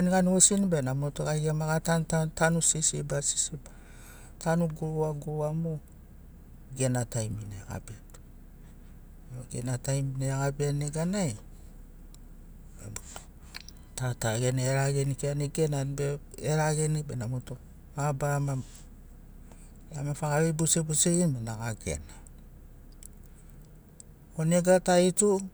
ganigani gosini bena motu gai gema ga tanu tagoni tanu sisiba sisiba, tanu guruga guruga mo gena taimina egabiani. Gena taimina egabiani neganai, ta ta gena erageni egenani be erageni bena motu mabarama lamefa gavei buse buserini bena gagenani. O nega tari tu